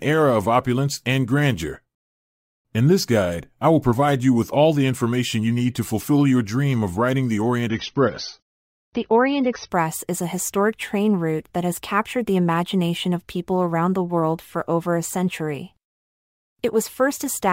era of opulence and grandeur. In this guide, I will provide you with all the information you need to fulfill your dream of riding the Orient Express. The Orient Express is a historic train route that has captured the imagination of people around the world for over a century. It was first